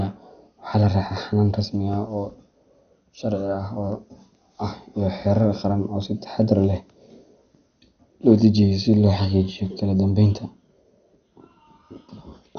waxaa la raxa ahan ka sameya si lo xaqijiyo kala danbenta,